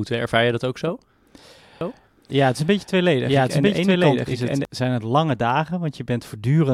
Ervaar je dat ook zo? Ja, het is een beetje tweeledig. Ik, aan de ene kant is het, zijn het lange dagen, want je bent voortdurend